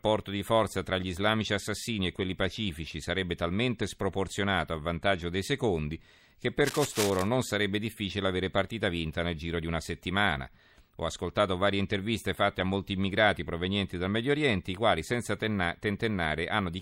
rapporto di forza tra gli islamici assassini e quelli pacifici sarebbe talmente sproporzionato a vantaggio dei secondi che per costoro non sarebbe difficile avere partita vinta nel giro di una settimana. Ho ascoltato varie interviste fatte a molti immigrati provenienti dal Medio Oriente, i quali senza tenna- tentennare hanno